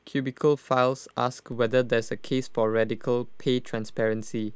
cubicle files asks whether there's A case for radical pay transparency